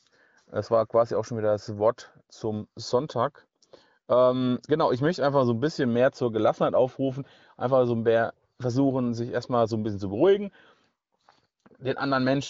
das war quasi auch schon wieder das Wort zum Sonntag. Ähm, genau, ich möchte einfach so ein bisschen mehr zur Gelassenheit aufrufen, einfach so mehr versuchen, sich erstmal so ein bisschen zu beruhigen, den anderen Menschen